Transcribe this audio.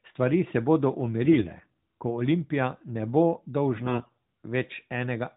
Stvari se bodo umirile, ko Olimpija ne bo dolžna več enega